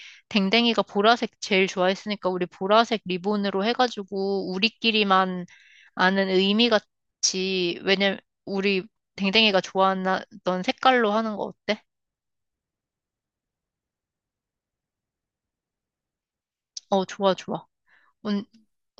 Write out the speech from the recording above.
댕댕이가 보라색 제일 좋아했으니까 우리 보라색 리본으로 해가지고 우리끼리만 아는 의미 같이, 왜냐면 우리 댕댕이가 좋아하던 색깔로 하는 거 어때? 어, 좋아, 좋아. 언,